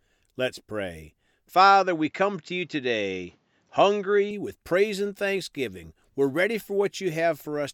Let's pray. Father, we come to you today hungry with praise and thanksgiving. We're ready for what you have for us